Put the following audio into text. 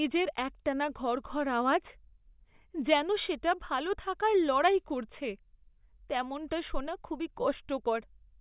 ফ্রিজের একটানা ঘড়ঘড় আওয়াজ, যেন সেটা ভালো থাকার লড়াই করছে, তেমনটা শোনা খুবই কষ্টকর।